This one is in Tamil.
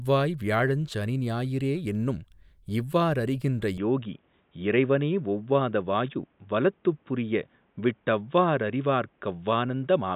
செவ்வாய் வியாழஞ் சனிஞாயிறேஎன்னும் இவ்வா ரறிகின்ற யோகி இறைவனே ஒவ்வாத வாயு வலத்துப்புரிய விட்டவ்வா றறிவார்க் கவ்வானந்தமாமே.